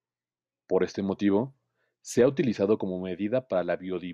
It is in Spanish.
Por este motivo, se ha utilizado como medida para la